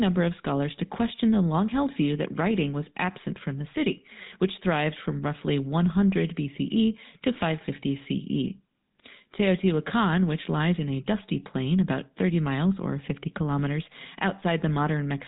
number of scholars to question the long held view that writing was absent from the city, which thrived from roughly 100 BCE to 550 CE. Teotihuacan, which lies in a dusty plain about 30 miles or 50 kilometers outside the modern